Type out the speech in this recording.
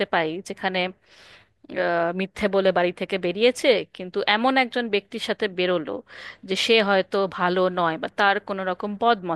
পাই যেখানে আহ, মিথ্যে বলে বাড়ি থেকে বেরিয়েছে কিন্তু এমন একজন ব্যক্তির সাথে বেরোলো যে সে হয়তো ভালো নয় বা তার কোনো রকম বদ